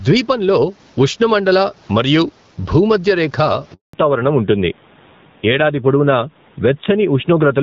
ద్వీపంలో ఉష్ణమండల మరియు భూమధ్యరేఖా వాతావరణం ఉంటుంది, ఏడాది పొడవునా వెచ్చని ఉష్ణోగ్రతలు